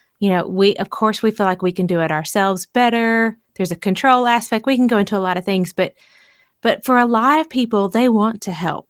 you know, we, of course, we feel like we can do it ourselves better. There's a control aspect. We can go into a lot of things, but, but for a lot of people, they want to help.